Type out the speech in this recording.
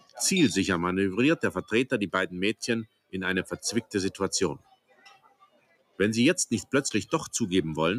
Zielsicher manövriert der Vertreter die beiden Mädchen in eine verzwickte Situation. Wenn sie jetzt nicht plötzlich doch zugeben wollen,